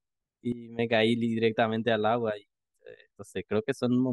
y me caí li- directamente al agua. Y, eh, entonces creo que son